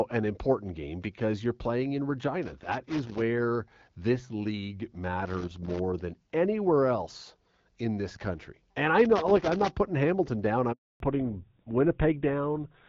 an important game because you're playing in Regina. That is where this league matters more than anywhere else in this country. And I know, look, I'm not putting Hamilton down. I'm putting Winnipeg down